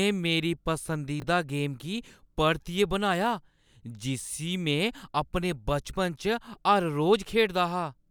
मेरी पसंदीदा गेमा गी परतियै बनाया जिस्सी में अपने बचपन च हर रोज खेढदी ही!